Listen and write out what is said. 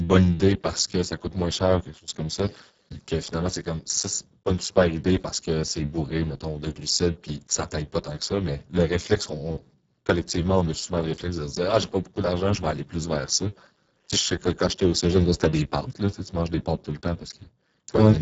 bonne idée parce que ça coûte moins cher ou quelque chose comme ça, que finalement c'est comme ça, c'est pas une super idée parce que c'est bourré, mettons, de glucides, puis ça t'aide pas tant que ça, mais le réflexe, qu'on... collectivement, on a souvent le réflexe de se dire Ah, j'ai pas beaucoup d'argent, je vais aller plus vers ça. Tu sais, quand j'étais au cégep, c'était des pâtes, là, tu, manges des pâtes tout le temps parce que